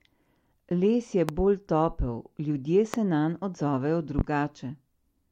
Les je bolj topel, ljudje se nanj odzovejo drugače.